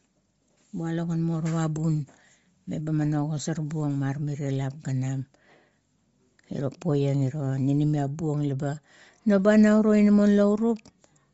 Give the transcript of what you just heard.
walo gan morowa bun meba ogosarbuong mamirier lap ganam puiang iro ninimiap buong laba noba nou uro inamon, laurup,